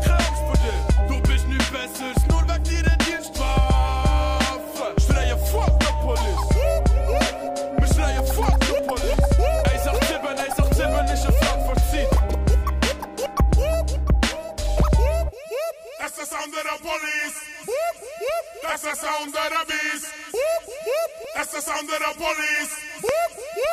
That's the sound of the beast. That's the sound of the police.